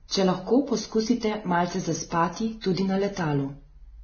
Če lahko, poskusite malce zaspati tudi na letalu.